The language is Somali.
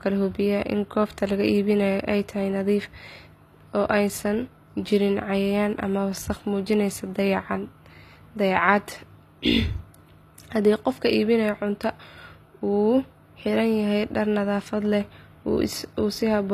kale hubiyaa in goobta laga iibinayo ay nadiif tahay oo aysan jirin cayayaan ama wasakh muujinaysa dayacaad. Haddii qofka iibinaya cunto uu xiranyahay dhar nadaafad leh oo uu si habboon